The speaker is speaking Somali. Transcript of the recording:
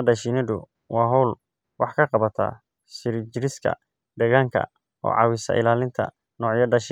shinnidu waa hawl wax ka qabata sii jirista deegaanka oo caawisa ilaalinta noocyada